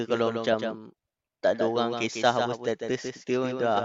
kira kalau macam tak ada orang kisah apa status kita pun itu